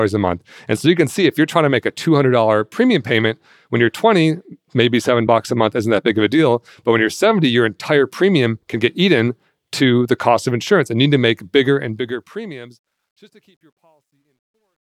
a month. And so you can see if you're trying to make a 200 dollar premium payment when you're 20, maybe seven bucks a month isn't that big of a deal, but when you're 70, your entire premium can get eaten to the cost of insurance and need to make bigger and bigger premiums just to keep your policy in force,